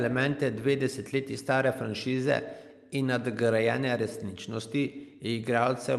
elemente dve desetletji stare franšize in nadgrajene resničnosti, igralcem